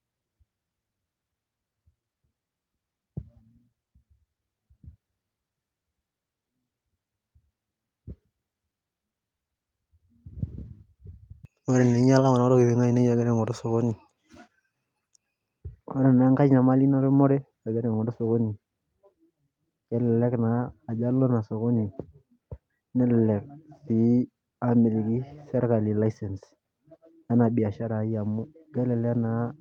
teninngaial Kuna tokitin ainei agira aing'oru sokoni, ore naa enkae nyamali natumore agira aing'oru sokoni, elelek naa ajo alo Ina sokoni melelek sii aamitiki sirkali license ena biashara ai amu kelelek naa